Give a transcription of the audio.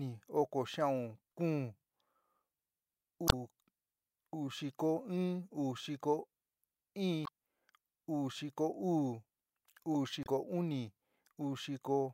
oko xiaún kuún. uu xiko. uu xiko in. uu xiko uu, uu xiko uni. uu xiko